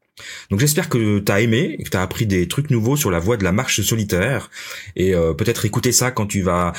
Donc j'espère que tu as aimé que que as appris des trucs nouveaux sur la voie de la marche solitaire et euh, peut-être écouter ça quand tu vas